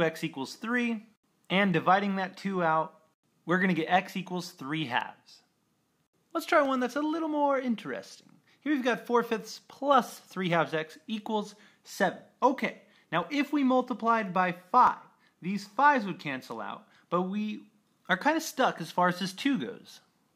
2x equals 3, and dividing that 2 out, we're going to get x equals 3 halves. Let's try one that's a little more interesting. Here we've got 4 fifths plus 3 halves x equals 7. Okay, now if we multiplied by 5, these 5s would cancel out, but we are kind of stuck as far as this 2 goes.